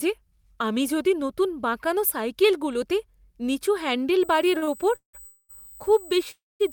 যে আমি যদি নতুন বাঁকানো সাইকেলগুলোতে নিচু হ্যান্ডেলবারের উপর খুব বেশি ঝুঁকে থাকি